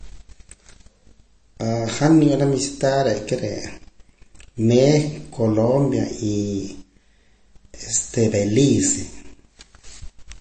Han nib'anam visitar re' aka re' méxico colombia y belice.